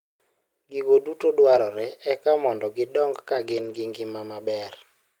Gigo duto dwarore eka mondo gidong ka gin gi ngima maber.